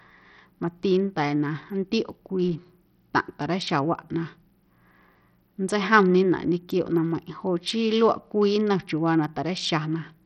mati nnda̱a̱ na nntioꞌ cwii taⁿꞌ ta̱reixawaꞌ na nntseijomñenaꞌ ñequio ꞌnaⁿmeiⁿꞌ joꞌ chii luaꞌ cwii nnom chiuuwaa na ta̱reixa.